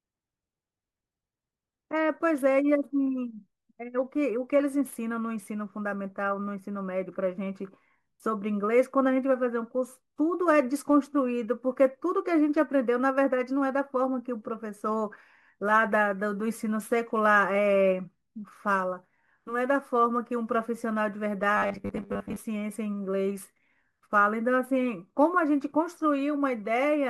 É, pois é, e assim, é, o que, o que eles ensinam no ensino fundamental, no ensino médio para a gente sobre inglês, quando a gente vai fazer um curso, tudo é desconstruído, porque tudo que a gente aprendeu, na verdade, não é da forma que o professor lá da, do, do ensino secular é, fala. Não é da forma que um profissional de verdade, que tem proficiência em inglês, fala. Então, assim, como a gente construiu uma ideia